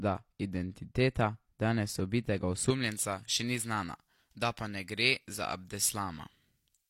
da identiteta danes ubitega osumljenca še ni znana, da pa ne gre za Abdeslama.